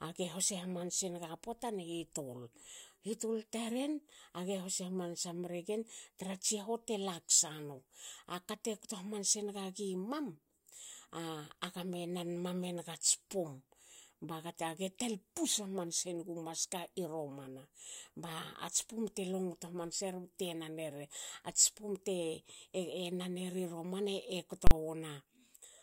age hose hamansenaga pota hitul. Hitul taren age hose hamansa mregen a tsihou te laksa nu. akate kto hamanse naga gi mam a aga me nan mam enagats pum age tal pus hamanse nugu maski romana. ba ba ats pum te longto hamanseri bte naneri. Ats pum te naneri romana ekto wna